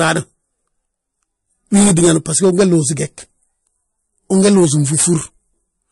raana, win wi tíngani basgo unge luus geg, uu gge luus nfúfur,